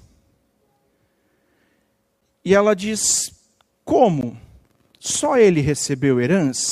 E ela diz: como? Só ele recebeu herança?